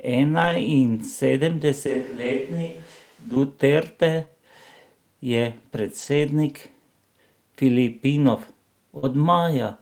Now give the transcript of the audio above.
Enainsedemdesetletni Duterte je predsednik Filipinov od maja.